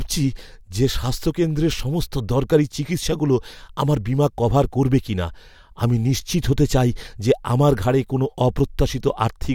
ভাবছি যে স্বাস্থ্য কেন্দ্রের সমস্ত দরকারি চিকিৎসাগুলো আমার বীমা কভার করবে কিনা। আমি নিশ্চিত হতে চাই যে আমার ঘাড়ে কোনও অপ্রত্যাশিত আর্থিক